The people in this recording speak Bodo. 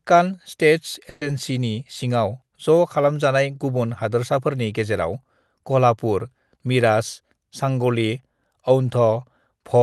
"डेक्कान स्टेट्स एजेन्सीनि सिङाव ज' खालामजानाय गुबुन हादोरसाफोरनि गेजेराव कल्हापुर, मिराज, सांगली, औन्ध, भ'र